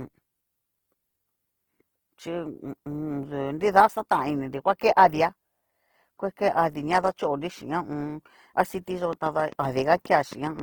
chí ho o on. xhi odu nrida xatán ini va ke adia, ngua ke adi ña dachonri xhín ho o on. acitiyó tada adiga kea chín ha a